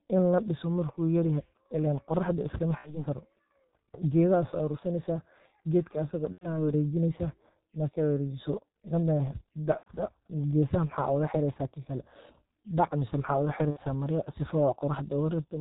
in ladiso markuu yar yahay, ileen qoraxda iskama karo, geeda ayaa soo aruur saneysa, geedka asago ayaad wareejineysa, hadane geesaha waxaa ooga xireysa bac ama marya, si aay qoraxda ooga reebto,